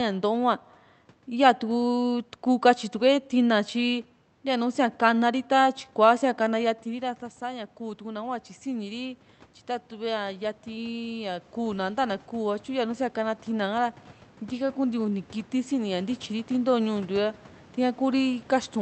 ntoo´u hua yaa tuu kuu katyi tue tina tyi yanu sia´kana ri ta tyi kua sia´kana yati ri ra sa´a ña kuu tuu´na hua tyi sini ri tyi tatuvi´a yaati ña kuù na nta na kuù tyo sia´kana tina ra tika kuu nti uni kiti sini ña ntityi ri ntoo ñuu ntiu ra tika kuu´ri kaxtuun